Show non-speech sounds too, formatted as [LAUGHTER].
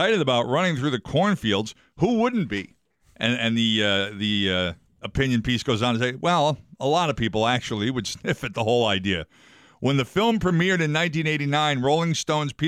about running through the cornfields. Who wouldn't be?" And and the uh, the uh, opinion piece goes on to say, "Well, a lot of people actually would [LAUGHS] sniff at the whole idea." When the film premiered in 1989, Rolling Stone's Peter